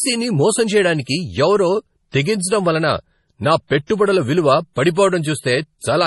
ఎన్ఎస్ఈని మోసం చేయడానికి ఎవరో తెగించడం వలన నా పెట్టుబడుల విలువ పడిపోవడం చూస్తే చాలా